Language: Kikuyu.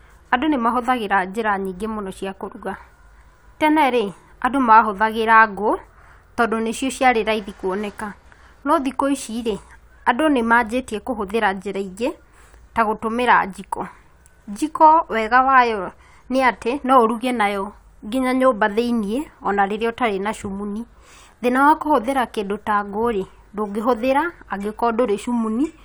andũ nĩmahũthagĩra njĩra nyingĩ mũno cia kũruga. Tene rĩ andũ mahũthagĩra ngũ tondũ nĩcio ciarĩ raithi kwoneka. No thikũ ici rĩ, andũ nĩmanjĩtie kũhũthira njĩra ingĩ ta gũtũmĩra njiko. njiko wega wayo nĩatĩ no ũruge nayo nginya nyumba thĩinĩ ona rĩrĩa ũtarĩ na cumunĩ, thina wa kũhũthĩra kindũ ta ngũ rĩ, ndũngĩhũthĩra angĩkorwo ndũrĩ cimunĩ